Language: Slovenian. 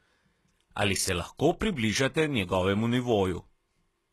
Ali se lahko približate njegovemu nivoju?